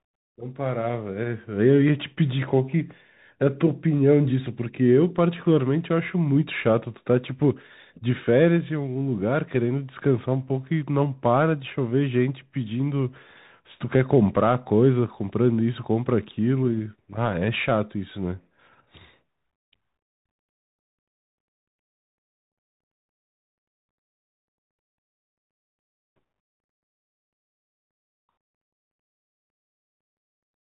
não parava. É, aí eu ia te pedir qual que é a tua opinião disso, porque eu particularmente eu acho muito chato. Tu tá, tipo, de férias em algum lugar, querendo descansar um pouco e não para de chover gente pedindo se tu quer comprar coisa, comprando isso, compra aquilo. E... Ah, é chato isso, né?